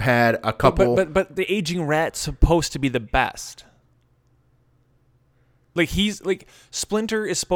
had a couple. But but, but, the aging rat's supposed to be the best. Like he's like Splinter is supposed